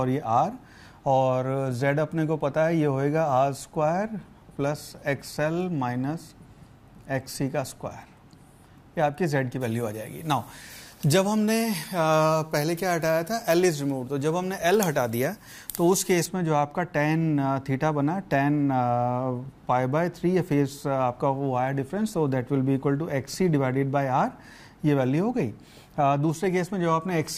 ये आर और जेड अपने को पता है ये होएगा R square plus X L minus X C का स्क्वायर ये आपकी जेड की वैल्यू आ जाएगी नाउ जब हमने आ, पहले क्या हटाया था एल इज़ रिमूव तो जब हमने एल हटा दिया तो उस केस में जो आपका टेन थीटा बना टेन पाई बाय थ्री या फेस आपका वो आया डिफरेंस तो that will be equal to X C divided by R ये वैल्यू हो गई आ, दूसरे केस में जब आपने एक्स